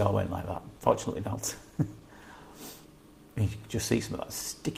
all went like that. Fortunately not. you can just see some of that sticky